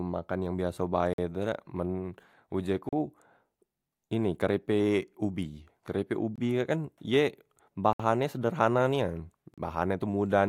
men makan yang biaso bae tu na men uje ku ini kerepek ubi, kerepek ubi kak kan ye bahannye sederhana nian, bahannye tu modah